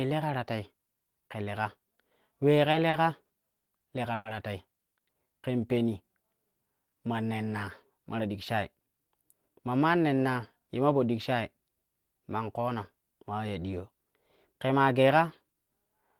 leka ta tei ƙen peni ma nennaa ma tu dik shayi man maa mennaa ye ma po dik shayi man ƙoona ma ula ya diyaa. Ƙe maa geega